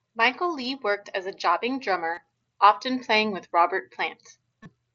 Michael Lee worked as a jobbing drummer, often playing with Robert Plant.